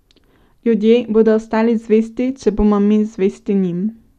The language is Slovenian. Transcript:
Ljudje bodo ostali zvesti, če bomo mi zvesti njim.